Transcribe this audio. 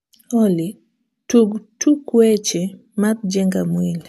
olly tug tuk weche mar jenga mwili